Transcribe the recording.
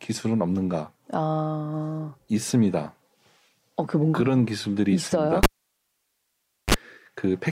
기술은 없는가? 아... 있습니다. 어, 그 그런 기술들이 있어요? 있습니다. 그